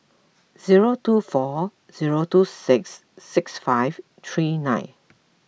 zero two four zero two six six five three nine